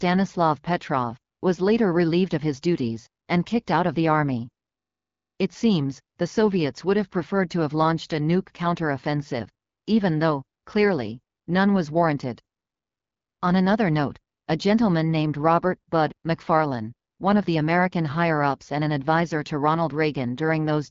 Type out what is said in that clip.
Stanislav Petrov, was later relieved of his duties and kicked out of the army. It seems the Soviets would have preferred to have launched a nuke counteroffensive, even though, clearly, none was warranted. On another note, a gentleman named Robert Bud McFarlane, one of the American higher-ups and an advisor to Ronald Reagan during those